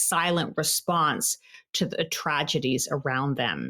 silent response to the tragedies around them.